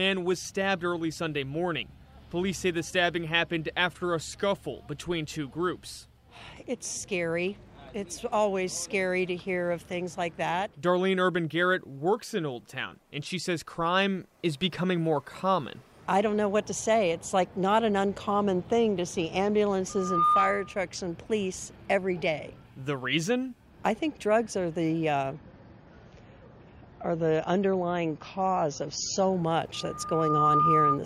man was stabbed early Sunday morning. Police say the stabbing happened after a scuffle between two groups. It's scary. It's always scary to hear of things like that. Darlene Urban Garrett works in Old Town, and she says crime is becoming more common. I don't know what to say. It's like not an uncommon thing to see ambulances and fire trucks and police every day. The reason? I think drugs are the uh, are the underlying cause of so much that's going on here in the